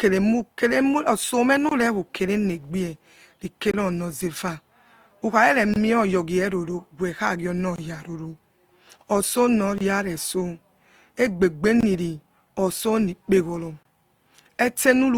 nukeremukere muotsomeh nurekhu kerenegbie rikeronotzeva ukharere mie oya ogie roro kha gi onoya roro otso ni ikpeghoro etsenuruerena